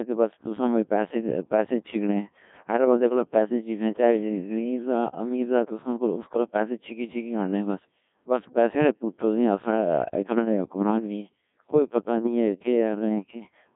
کہ بس تُساں میں پیسے پیسے چِھکݨے۔ ہر بندے کولا پیسے چِھکݨے، چاہے غریب سا امیر سا تُساں کولا اُسکولا پیسے چِھکی چِھکی آنے بس۔ بس پیسے نے پُوت تُر جیاں اَسّانے اِکھڑے حُکمراں وی۔ کوئی پَتا نہیں اے کَیڑ اے کہ